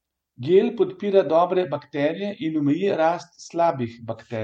Gel podpira dobre bakterije in omeji rast slabih bakterij.